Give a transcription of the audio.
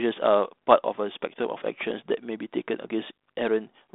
measures are part of a spectrum of actions that may be taken against errant